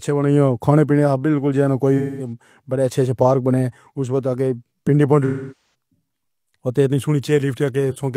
اچھے بݨے ہو۔ کھاݨے پِیݨ دا بلکل جݙا کوئی وݙے اچھے-اچھے پارک بݨے ہن۔ اُس وخت اڳوں پنڈی پونڈی اُتّے اِتنی سُنی چیئر لفٹ دے سوکھے